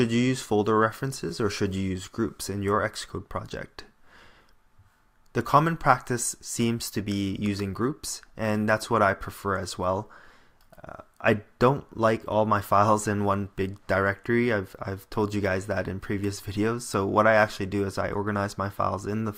you use folder references or should you use groups in your Xcode project? The common practice seems to be using groups, and that's what I prefer as well. Uh, I don't like all my files in one big directory. I've, I've told you guys that in previous videos. So what I actually do is I organize my files in the